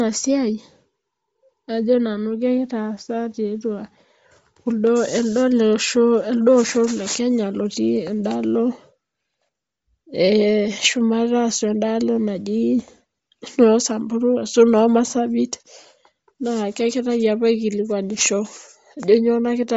siai kajo nanu ketasaki ti atua eldo Osho le kenya otii eda alo eh shumata ashu eda alo naaji naa samburu noo marsabit naa kengirae apa aikilikuanisho ajo nyoo nagira